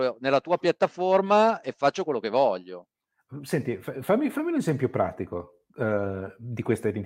nella tua piattaforma e faccio quello che voglio. Senti, fammi, fammi un esempio pratico. Uh, di questa